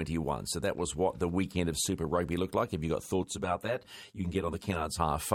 21. So that was what the weekend of Super Rugby looked like. If you've got thoughts about that, you can get on the Kennards Hire phone